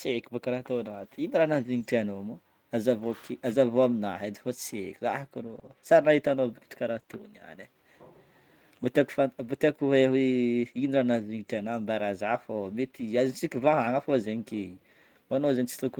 tsy haiko bôka raha ataonao ty. Ino raha nahavignitra anao mô? Hazavao ke- hazavao aminah edy fo tsy haiko raha koa rô, tsy ary nahitanao vingitry karaha toy niany e, mbô tiako fanta- mbô tiako ho hay hoe ino raha nahavignitranao ambara zah fo mety azontsika vahagna fo zegny ke fa anao zegny tsy tokony